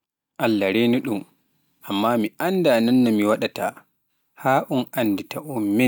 Allah reenu ɗum, amma mi annda nonno mi waɗaata haa un anndita un min